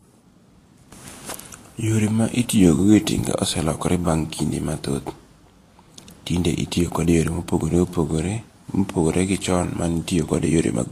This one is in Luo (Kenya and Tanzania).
Yore ma itiyogo gi tinga oselokore bang' kinde ma thoth, tinde itiyokode e yore ma opogore opogore, mopogore gi chon mane itiyokode e yore mag